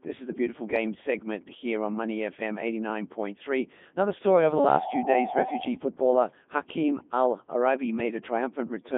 This is the Beautiful Game segment here on Money FM 89.3. Another story over the last few days refugee footballer Hakim Al Arabi made a triumphant return